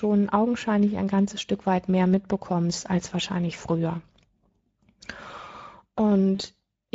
schon augenscheinlich ein ganzes Stück weit mehr mitbekommst als wahrscheinlich früher. Und